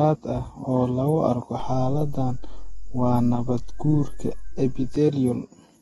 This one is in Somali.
ah oo lagu arko xaaladdan waa nabaad-guurka epithelial.